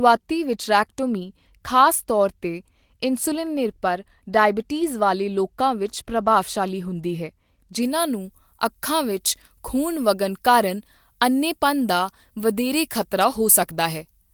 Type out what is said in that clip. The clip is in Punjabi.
ਸ਼ੁਰੂਆਤੀ ਵਿਟਰੈਕਟੋਮੀ ਖਾਸ ਤੌਰ 'ਤੇ ਇਨਸੁਲਿਨ ਨਿਰਭਰ ਡਾਇਬੀਟੀਜ਼ ਵਾਲੇ ਲੋਕਾਂ ਵਿੱਚ ਪ੍ਰਭਾਵਸ਼ਾਲੀ ਹੁੰਦੀ ਹੈ, ਜਿਨ੍ਹਾਂ ਨੂੰ ਅੱਖਾਂ ਵਿੱਚ ਖੂਨ ਵਗਣ ਕਾਰਨ ਅੰਨ੍ਹੇਪਣ ਦਾ ਵਧੇਰੇ ਖ਼ਤਰਾ ਹੋ ਸਕਦਾ ਹੈ।